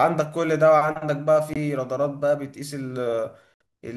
عندك كل ده وعندك بقى في رادارات بقى بتقيس ال-